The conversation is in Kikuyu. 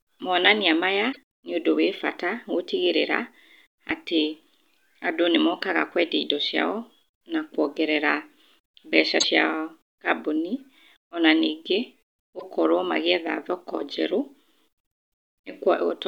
moonania maya nĩ ũndũ wĩ bata gũtigĩrĩra atĩ andũ nĩ mookaga kwendia indo ciao na kũongerera mbeca cia kambuni ona ningĩ gũkorwo magĩetha thoko njerũ